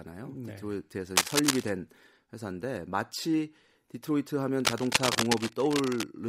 네. 디트로이트에서 설립이 된 회사인데 마치 디트로이트 하면 자동차 공업이 떠오르는